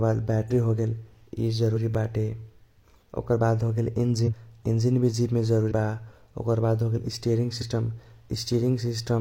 बाद बैटरी होगेल इ जरूरी बाते। ओकर बाद होगेल इंजिन इंजिन भी जीपमे जरूरी बा। ओकर बाद होगेल स्टिरिंग सिस्टम स्टिरिंग सिस्टम